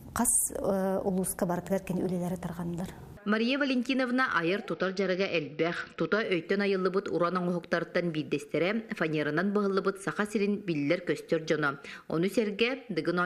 қас э, улуска бардыгар кен үлеләре Мария Валентиновна айыр тутар жарыға элбэх, тута өйттөн айылыбыт ураның ухуктарыттан биддестере, фанерынан бағылыбыт сақа сирин биллер көстер жоны. Оны серге дыгын